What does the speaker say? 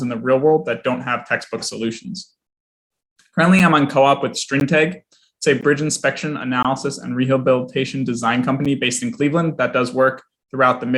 in the real world that don't have textbook solutions. Currently, I'm on co op with Strinteg. It's a bridge inspection, analysis, and rehabilitation design company based in Cleveland that does work throughout the